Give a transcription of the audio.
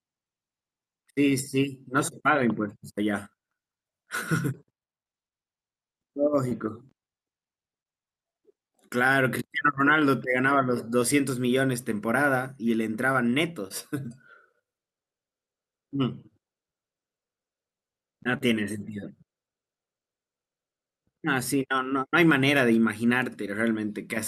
Sí, sí, no se paga impuestos allá. Lógico. Claro, Cristiano Ronaldo te ganaba los 200 millones temporada y le entraban netos. Mm, No tiene sentido. Ah, sí, no, no, no hay manera de imaginarte realmente qué